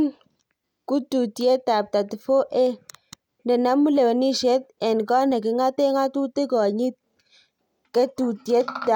kututiet ab 34A ne nomu lewenisiet en kot ninga'ten ngatutik konyit ketutiet